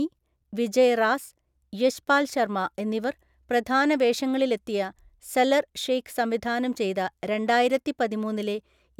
വിജയ് റാസ്, യശ്പാൽ ശർമ എന്നിവർ പ്രധാന വേഷങ്ങളിലെത്തിയ സലർ ഷെയ്ഖ് സംവിധാനം ചെയ്ത രണ്ടായിരത്തിപ്പതിമൂന്നിലെ